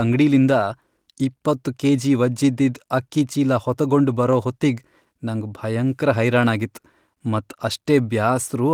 ಅಂಗ್ಡಿಲಿಂದ ಇಪ್ಪತ್ತು ಕೆಜಿ ವಜ್ಝಿದಿದ್ ಅಕ್ಕಿ ಚೀಲಾ ಹೊತಗೊಂಡ್ ಬರೋ ಹೊತ್ತಿಗ್ ನಂಗ್ ಭಯಂಕ್ರ ಹೈರಾಣಾಗಿತ್ತ್ ಮತ್ ಅಷ್ಟೇ ಬ್ಯಾಸ್ರೂ